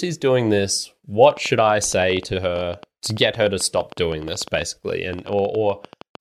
doing this. What should I say to her to get her to stop doing this, basically? And, or, or